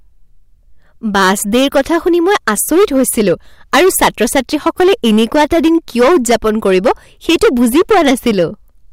Bus ডে'ৰ কথা শুনি মই আচৰিত হৈছিলোঁ আৰু ছাত্ৰ ছাত্ৰীসকলে এনেকুৱা এটা দিন কিয় উদযাপন কৰিব সেইটো বুজি পোৱা নাছিলোঁ।